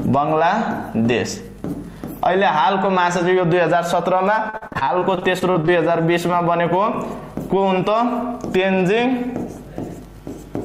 बङ्गलादेश अहिले हालको चाहिँ यो दुई हजार सत्रमा हालको तेस्रो दुई हजार बिसमा बनेको को हुन् त तेन्जिङ